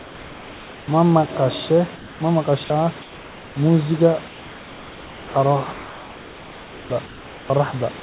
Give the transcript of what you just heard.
Ma maqashaa muusiga qorraxda?